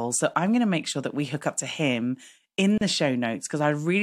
So I'm going to make sure that we hook up to him in the show notes because I really